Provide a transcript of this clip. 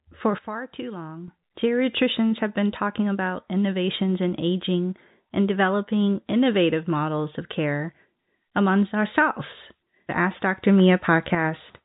For far too long, geriatricians have been talking about innovations in aging and developing innovative models of care amongst ourselves. The Ask Dr. Mia podcast